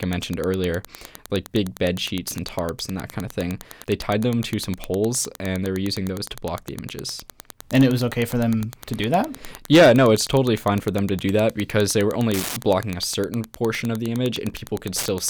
I mentioned earlier, like big bed sheets and tarps and that kind of thing. They tied them to some poles and they were using those to block the images. And it was okay for them to do that? Yeah, no, it's totally fine for them to do that because they were only blocking a certain portion of the image and people could still